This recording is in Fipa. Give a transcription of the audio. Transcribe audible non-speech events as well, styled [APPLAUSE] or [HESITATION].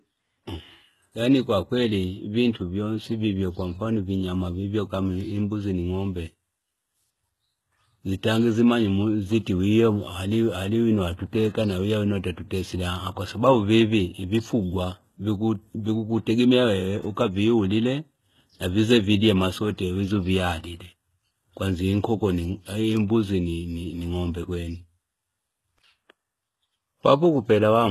Yani kwakweli wintu vyosi vivyo kwa mfano kama imbuzi ni ng'ombe vitange vimanye kwamba wiya awino watuteka na wiya awino atatutesile [HESITATION] kwa sababau vivi ivifugwa vivu- vikukutegemea wewe akawiyulite vize vilye amasote na uize uviyalile kwanzia inkoko, mbuzi ni ng'ombe kwene. Papo ukupeleka wa